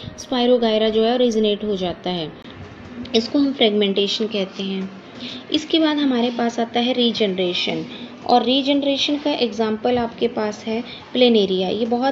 spirogyra जो है originate हो जाता है इसको हम फ्रेगमेंटेशन कहते हैं इसके बाद हमारे पास आता है रीजनरेशन और रीजनरेशन का एग्ज़ाम्पल आपके पास है प्लेनेरिया ये बहुत